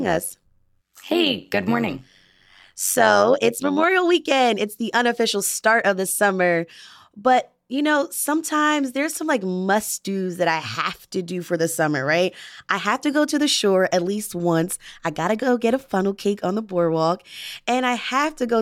us. Hey, good morning. So it's Memorial Weekend, it's the unofficial start of the summer. But you know, sometimes there's some like must do's that I have to do for the summer, right? I have to go to the shore at least once. I gotta go get a funnel cake on the boardwalk, and I have to go